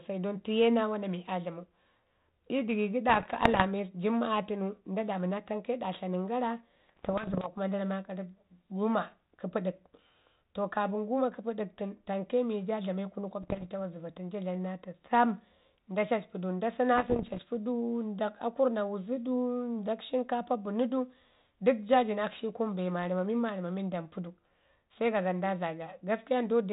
don tiiye naa wana mii aa dlamau Ji dəgigəɗa kə alamis jumma'a tənu nda daamu naa tanke, ɗa tlanun gara, tamas zəba kuma kuma nda namu maa kar guuma ke pəɗəki to kaapən guuma kə pəɗək tən tamke mi ja dlame kunu kmaptari tamas zəba tənu, ja dlamu naa atu sam nda cacpi du, nda sənaasən cacpu du, ndak akurrna muzu dui nda shimkapa benu du, dək jaji akshi ii kunu be marmamin nda mpi du gaza nda zaaga, gaskiya ndau de